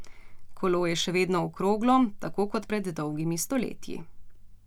Kolo je še vedno okroglo, tako kot pred dolgimi stoletji.